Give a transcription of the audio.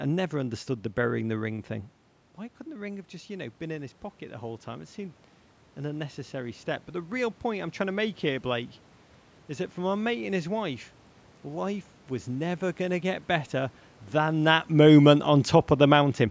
I never understood the burying the ring thing. Why couldn't the ring have just, you know, been in his pocket the whole time? It seemed an unnecessary step. But the real point I'm trying to make here, Blake, is that for my mate and his wife, life was never going to get better than that moment on top of the mountain.